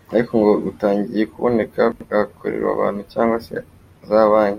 Ariko ngo butangiye kuboneka bwakorewe abantu cyangwa se za banki.